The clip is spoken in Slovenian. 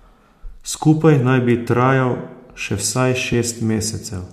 Skupaj naj bi trajal še vsaj šest mesecev.